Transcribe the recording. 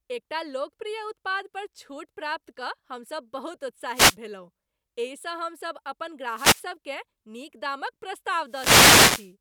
एकटा लोकप्रिय उत्पाद पर छूट प्राप्त कऽ हमसभ बहुत उत्साहित भेलहुँ, एहिसँ हमसभ अपन ग्राहकसभकेँ नीक दामक प्रस्ताव दऽ सकैत छी।